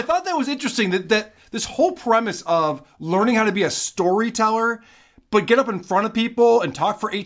thought that was interesting that, that this whole premise of learning how to be a storyteller but get up in front of people and talk for